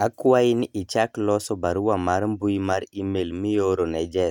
akwayi ni ichak loso barua mar mbui mar email mioro ne